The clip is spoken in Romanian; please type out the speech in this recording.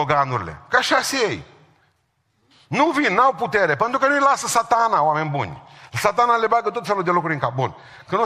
loganurile. Ca așa se ei. Nu vin, n-au putere, pentru că nu-i lasă satana, oameni buni. Satana le bagă tot felul de lucruri în cap. Bun, când o